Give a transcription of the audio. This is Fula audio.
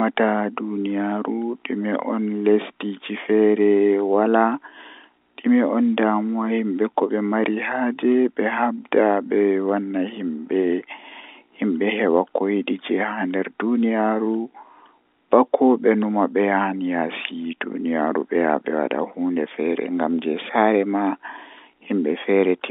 njikataaɗo waɗde heɓde waɗde fota ko ɗi ngoodi e aduna. Ko wadi toɓɓe woni e jammaaji ɗi ngal, Kaɗi waawataa njogordal konngol naatude aduna kaɗi ngal. Kono ɗum njogitaa heɓde heɓre e semmbugol waɗi ko a ɗum sooytaa, Kadi waɗata e waɗal